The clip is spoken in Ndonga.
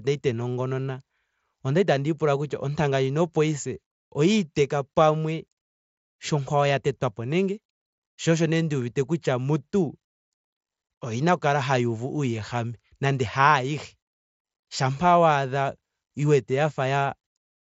tandi nongonona. okwali tandii pula kutya ontanga ndjino opo yi se oyiiteka pamwe sho onkwawo ya tetwa po nenge? Sho oshee nduuvite kutya mutu ohayi vulu oku kala hayi uve uuwehame. Nande haayihe. Shampa waadha wu wete ya fa